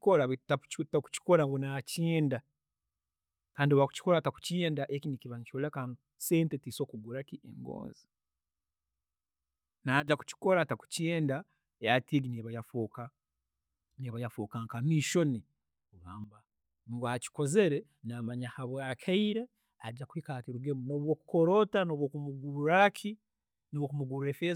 kukikora baitu takukikora takukikora ngu nakyenda kandi obu arakikora atakukyenda eki nikyoreka ngu sente tizisobola kugura engoonzi, yamara kukikora atakukyenda hati neeba yafwoka, eba yafwooka nka mission kugamba ngu akikozire namanya habwaakaire naija kuhikya akaire akirugemu noobu okukora ota, nobu okumuguurraki nobu okumuguurra feeza